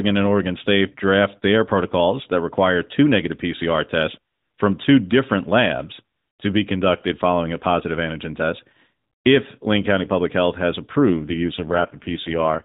and Oregon State draft their protocols that require two negative PCR tests from two different labs to be conducted following a positive antigen test, if Lane County Public Health has approved the use of rapid PCR